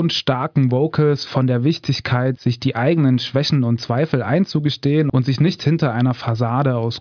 starken Vocals von der Wichtigkeit, sich die eigenen Schwächen und Zweifel einzugestehen und sich nicht hinter einer Fassade aus